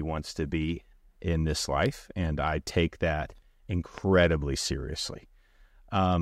wants to be in this life, and I take that incredibly seriously. Um,